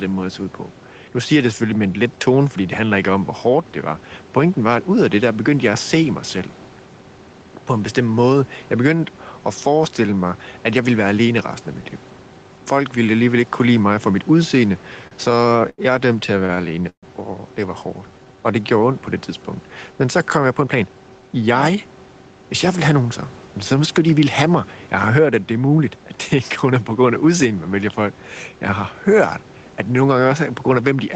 den måde, jeg så ud på. Nu siger jeg det selvfølgelig med en let tone, fordi det handler ikke om, hvor hårdt det var. Pointen var, at ud af det der begyndte jeg at se mig selv på en bestemt måde. Jeg begyndte at forestille mig, at jeg ville være alene resten af mit liv. Folk ville alligevel ikke kunne lide mig for mit udseende, så jeg er dømt til at være alene, og det var hårdt. Og det gjorde ondt på det tidspunkt. Men så kom jeg på en plan jeg, hvis jeg vil have nogen så, så skulle de ville have mig. Jeg har hørt, at det er muligt, at det ikke kun er på grund af udseende, man vælger folk. Jeg har hørt, at det nogle gange også er på grund af, hvem de